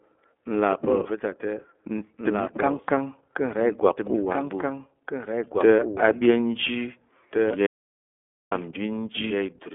ka̱kul nva̱ ta te n là pa̱ ntəm ikangkang ka̱ nra ìgwak ku uwan ɓu te a ɓyen ji nya apambin ji.